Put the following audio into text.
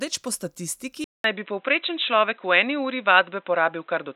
Sodeč po statistiki naj bi povprečen človek v eni uri vadbe porabil kar do